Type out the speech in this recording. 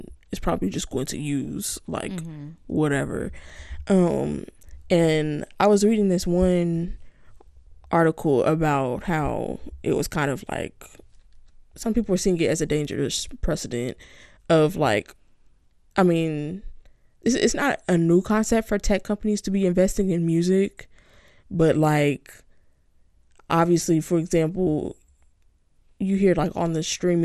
is probably just going to use like mm-hmm. whatever. Um, and I was reading this one article about how it was kind of like some people were seeing it as a dangerous precedent of like, I mean, it's, it's not a new concept for tech companies to be investing in music, but like, obviously, for example, you hear like on the